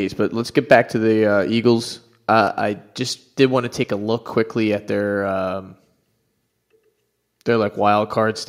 but let's get back to the uh, Eagles. Uh, I just did want to take a look quickly at their um, their like wild card